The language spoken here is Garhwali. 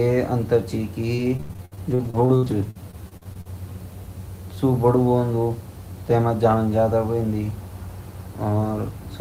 जन्दी अर साइजा हिसाब से भी उन्का जु छोटू बडू वोंदु उँगु रंग भी